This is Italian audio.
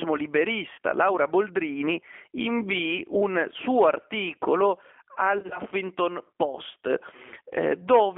liberista Laura Boldrini invii un suo articolo all'Huffington Post, eh, dove,